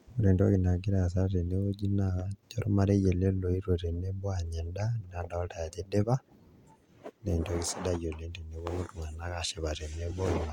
Ore entoki nagira aasa tenewueji nadolta ajo ormarei ele oetuo tenebo aanya endaa nadalita ajo idipa naa entoki sidai oleng' teneponu iltung'anak aashipa tenebo